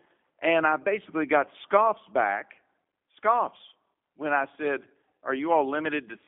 and I basically got scoffs back, scoffs, when I said, Are you all limited to